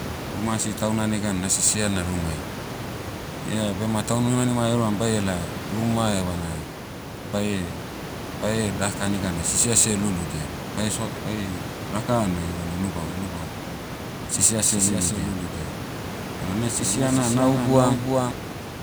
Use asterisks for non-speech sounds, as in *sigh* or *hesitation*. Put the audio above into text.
Ruma asi tauna neganai na sisia na rumai. Ia bema taunimanima euram bai ela ruma evana, bae- bae daka neganai sisia se *hesitation* luludiam. Bae so- bae, raka hanai evana unu bamo, sisia seh *hesitation* luludiam. Bona na sisia'na na'ubua-